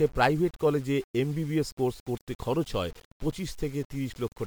private কলেজে MBBS course করতে খরচ হয় পঁচিশ থেকে তিরিশ লক্ষ